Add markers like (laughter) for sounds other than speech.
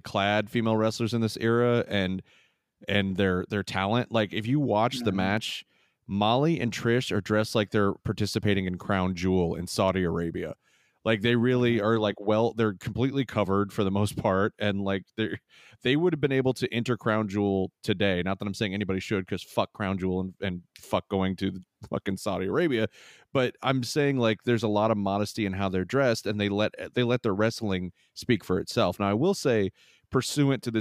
clad female wrestlers in this era and and their their talent. Like if you watch the mm-hmm. match, Molly and Trish are dressed like they're participating in Crown Jewel in Saudi Arabia. Like they really mm-hmm. are like well, they're completely covered for the most part, and like they they would have been able to enter Crown Jewel today. Not that I'm saying anybody should, because fuck Crown Jewel and and fuck going to (laughs) fucking Saudi Arabia, but I'm saying like there's a lot of modesty in how they're dressed, and they let they let their wrestling speak for itself. Now I will say, pursuant to this